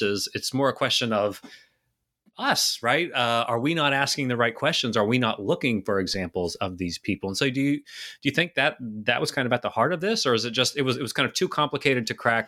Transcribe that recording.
it's more a question of us, right? Uh, are we not asking the right questions? Are we not looking for examples of these people? And so, do you do you think that that was kind of at the heart of this, or is it just it was it was kind of too complicated to crack